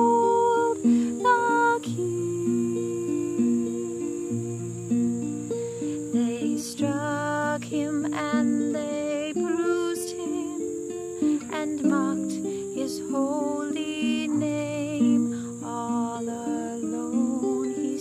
the King. They struck him and they bruised him and mocked his whole.